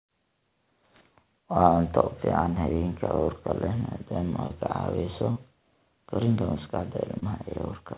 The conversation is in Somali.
Waa cunto u fiican haweenka uurka leh maadaama ay ka caawiso korriinka maskaxda ilmaha ee uurka.